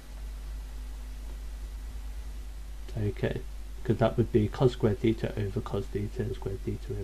okay because that would be cos squared theta over cos theta squared theta